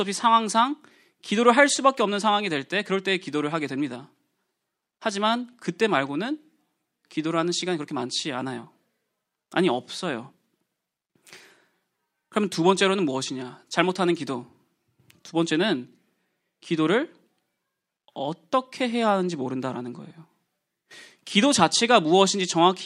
없이 상황상 기도를 할 수밖에 없는 상황이 될 때 그럴 때 기도를 하게 됩니다. 하지만 그때 말고는 기도를 하는 시간이 그렇게 많지 않아요. 아니 없어요. 그럼 두 번째로는 무엇이냐? 잘못하는 기도. 두 번째는 기도를 어떻게 해야 하는지 모른다라는 거예요. 기도 자체가 무엇인지 정확히